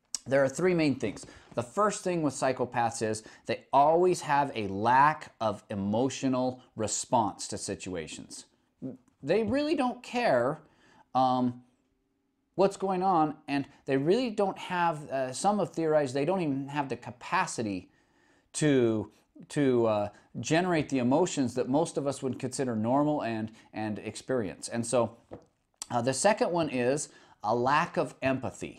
There are three main things. The first thing with psychopaths is they always have a lack of emotional response to situations. They really don't care um, what's going on, and they really don't have, uh, some have theorized, they don't even have the capacity to to uh, generate the emotions that most of us would consider normal and and experience. And so uh, the second one is a lack of empathy,